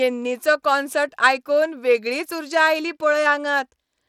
यॅन्नीचो concert आयकून वेगळीच उर्जा आयली पळय आंगांत,